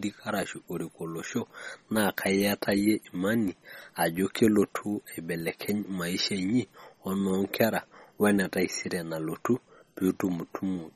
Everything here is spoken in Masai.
arashu orik olosho naa kaa iyata oyie imani ajo kelotu aibelekeny maisha inyi, onoo nkera, wene taisere nalotu pee itumutumu